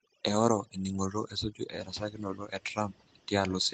Eoro eningoto esuju erasakinoto e Trump tialo